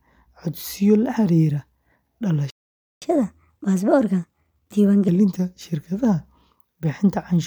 codsiyo la xiriira dhalashada, baasaboorka, diiwaangelinta shirkadaha, bixinta